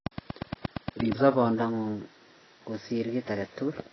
Rip sobondang'ung' kosir kit age tugul.